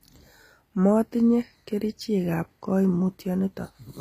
Motinye kerichekab koimutioniton.